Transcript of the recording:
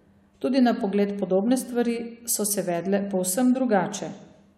Tudi na pogled podobne stvari so se vedle povsem drugače.